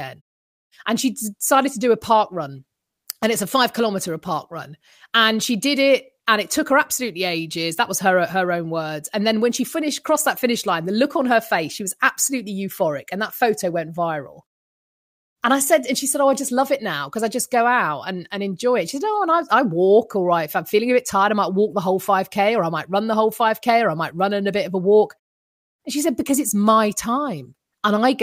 again. And she decided to do a park run and it's a five kilometer a park run. And she did it and it took her absolutely ages. That was her her own words. And then when she finished crossed that finish line, the look on her face, she was absolutely euphoric, and that photo went viral. And I said, and she said, "Oh, I just love it now because I just go out and, and enjoy it." She said, "Oh, and I, I walk all right. If I'm feeling a bit tired, I might walk the whole five k, or I might run the whole five k, or I might run in a bit of a walk." And she said, "Because it's my time, and I get